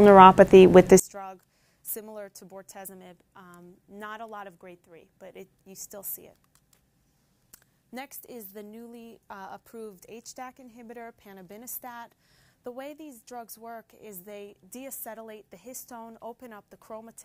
neuropathy with this drug, similar to bortezomib. Um, not a lot of grade 3, but it, you still see it. Next is the newly uh, approved HDAC inhibitor, panobinostat. The way these drugs work is they deacetylate the histone, open up the chromatin,